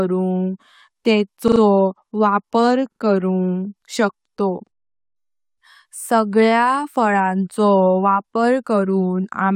करून तेचो वापर करून शकतों। सगळ्या फळांचो वापर करून